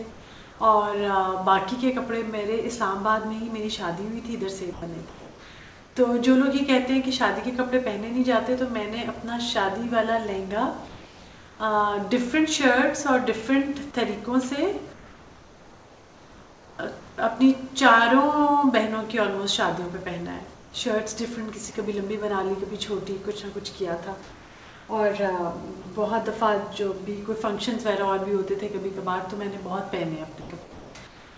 और बाकी के कपड़े मेरे इस्लामाबाद में ही मेरी शादी हुई थी इधर से बने थे तो जो लोग ये कहते हैं कि शादी के कपड़े पहने नहीं जाते तो मैंने अपना शादी वाला लहंगा डिफरेंट शर्ट्स और डिफरेंट तरीक़ों से अपनी चारों बहनों की ऑलमोस्ट शादियों पे पहना है शर्ट्स डिफरेंट किसी कभी लंबी बना ली कभी छोटी कुछ ना कुछ किया था और बहुत दफ़ा जो भी कोई फंक्शंस वगैरह और भी होते थे कभी कभार तो मैंने बहुत पहने अपने कपड़े